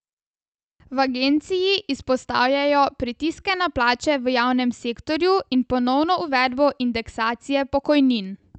V agenciji izpostavljajo pritiske na plače v javnem sektorju in ponovno uvedbo indeksacije pokojnin.